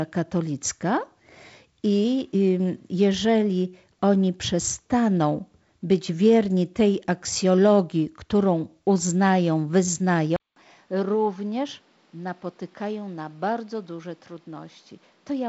katolicka, i jeżeli oni przestaną być wierni tej aksjologii, którą uznają, wyznają, również napotykają na bardzo duże trudności. To ja